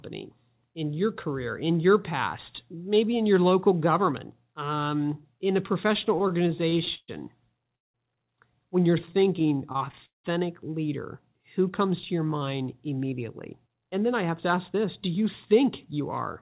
company, in your career, in your past, maybe in your local government, um, in a professional organization? When you're thinking authentic leader, who comes to your mind immediately? And then I have to ask this do you think you are